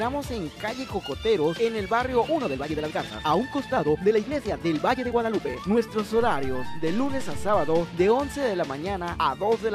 esperamos en calle Cocoteros, en el barrio 1 del Valle de las Garzas, a un costado de la iglesia del Valle de Guadalupe. Nuestros horarios de lunes a sábado de 11 de la mañana a 2 de